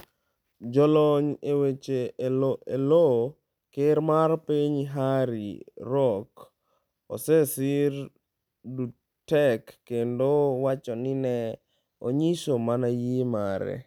Jalony e wach e lo ker mar piny Harry Roque osesir Duterte kendo wacho ni ne onyiso mana yie mare.